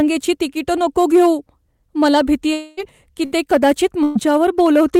रांगेची तिकीटं नको घेऊ. मला भीती की ते कदाचित मंचावर बोलावतील